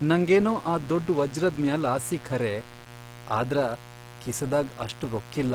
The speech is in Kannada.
ನಂಗೇನೋ ಆ ದೊಡ್ ವಜ್ರದ್ ಮ್ಯಾಲ್ ಆಸಿ ಖರೇ ಆದ್ರ ಕಿಸದಾಗ್ ಅಷ್ಟ್ ರೊಕ್ಕಿಲ್ಲಾ.